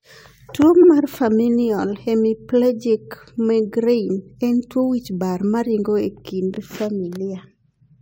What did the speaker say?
tuo mar Familial hemiplegic migraine en tuo wich bar maringo e kind familia